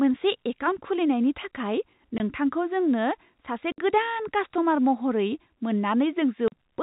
मोनसे एकाउन्ट खुलिनायनि थाखाय नोंथांखौ जोंनो सासे गोदान कास्ट'मार महरै मोन्नानै जों जोबोद